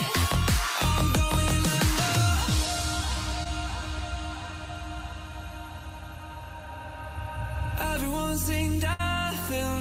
losing death in